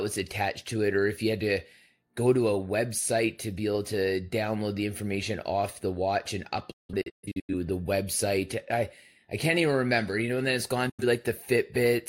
was attached to it or if you had to go to a website to be able to download the information off the watch and upload it to the website. I I can't even remember, you know, and then it's gone like the Fitbits